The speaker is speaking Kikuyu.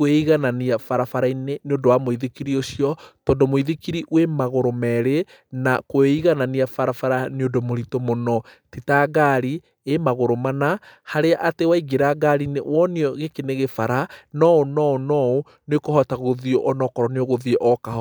kũiganania barabara-inĩ nĩũndũ wa mũithikiri ũcio, tondũ mũithikiri wĩ magũrũ merĩ na kũĩiganania barabara nĩ ũndũ mũritũ mũno, ti ta ngari ĩ magũrũ mana harĩa atĩ waingĩra ngari-inĩ wonio gĩkĩ nĩ gĩbara na ũũ na ũũ na ũũ, nĩũkũhota gũthiĩ onakorwo nĩ ũgũthiĩ o